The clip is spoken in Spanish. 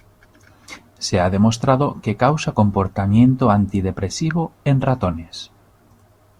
Se ha demostrado que causa comportamiento antidepresivo en ratones.